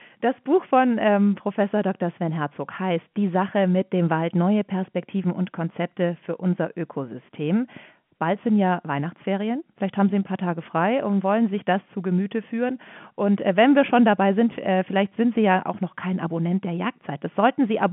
Das Buch von ähm, Professor Dr. Sven Herzog heißt Die Sache mit dem Wald, neue Perspektiven und Konzepte für unser Ökosystem. Bald sind ja Weihnachtsferien. Vielleicht haben Sie ein paar Tage frei und wollen sich das zu Gemüte führen. Und äh, wenn wir schon dabei sind, äh, vielleicht sind Sie ja auch noch kein Abonnent der Jagdzeit. Das sollten Sie aber